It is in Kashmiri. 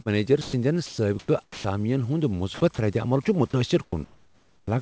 منیجر سٕنٛدین سابقہ اسامین ہنٛد مُثبت ردعمل چھُ متٲثِر کُن ۔